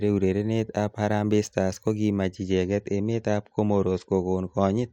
urerenet ab Harambe stars kokimach icheket emet ab Comoros kokon konyit.